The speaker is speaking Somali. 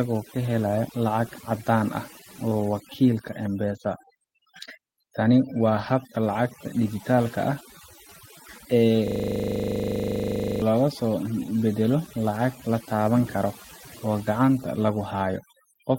isagoo ka helaya lacag caddaan ah wakiilka M-Pesa Tani waa habka lacagta digitalka ah ee loogu beddelo lacag la taaban karo oo gacanta lagu hayo.